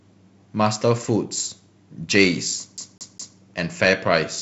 MasterFoods Jays and FairPrice